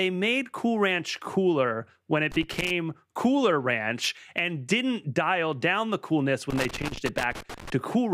made Cool Ranch cooler when it became Cooler Ranch and didn't dial down the coolness when they changed it back to Cool